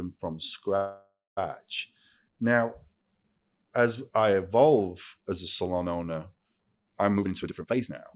them from scratch. Now, as I evolve as a salon owner, I'm moving into a different phase now.